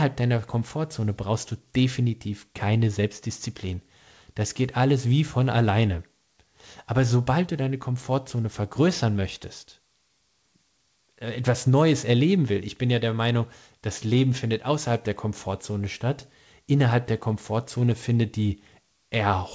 deiner Komfortzone brauchst du definitiv keine Selbstdisziplin. Das geht alles wie von alleine. Aber sobald du deine Komfortzone vergrößern möchtest, äh, etwas Neues erleben will, ich bin ja der Meinung, das Leben findet außerhalb der Komfortzone statt. Innerhalb der Komfortzone findet die